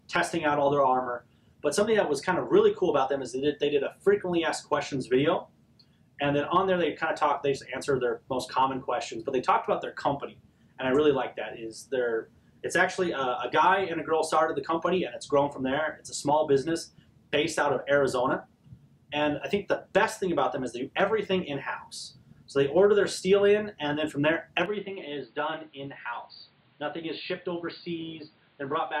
testing out all their armor. But something that was kind of really cool about them is they did, they did a frequently asked questions video. And then on there, they kind of talked, they just answered their most common questions, but they talked about their company and I really like that. Is there? It's actually a, uh, a guy and a girl started the company, and it's grown from there. It's a small business based out of Arizona, and I think the best thing about them is they do everything in house. So they order their steel in, and then from there, everything is done in house. Nothing is shipped overseas, and brought back